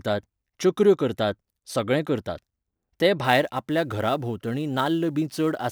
करतात, चकऱ्यो करतात, सगळें करतात. ते भायर आपल्या घरा भोंवतणी नाल्ल बी चड